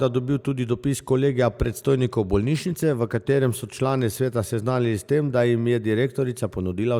dobil tudi dopis kolegija predstojnikov bolnišnice, v katerem so člane sveta seznanili s tem, da jim je direktorica ponudila